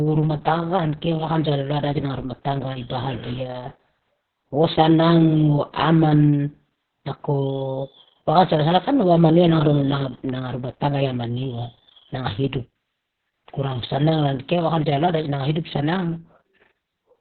rumah tangga kan kia wakana ja loloa de aje nanga rumah tangga ibahagia wo sanang wo aman nako wo akana sala sala kan wo aman uwa nanga rumah tangga iaman uwa nanga hidup kurang sanang la an kia wakana jaloloa de aje nanga hidup isanang.